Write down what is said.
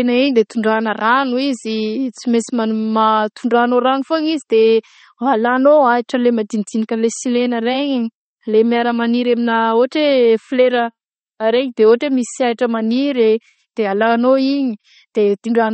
igny de tondrahagna rano izy tsy maintsy mani- m- tondrahanao rano foagnan'izy de alanao ahitra le majinijinika le sy ilegna regny le miaramaniry aminà ôhatra hoe folera a regny de ôhatra hoe misy ahitra magniry de alanao igny de tondrahanao